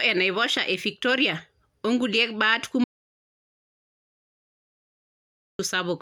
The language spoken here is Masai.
enaiposha e Victoria, o nkulie bat kumok sapuk